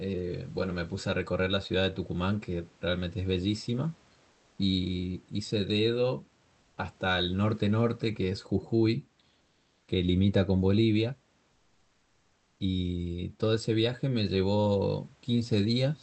eh, bueno, me puse a recorrer la ciudad de Tucumán, que realmente es bellísima, y hice dedo hasta el norte-norte, que es Jujuy, que limita con Bolivia, y todo ese viaje me llevó 15 días